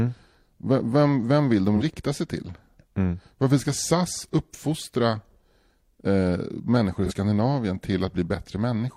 Vem, vem vill de rikta sig till? Mm. Varför ska SAS uppfostra eh, människor Skandinavien till att bli bättre människor?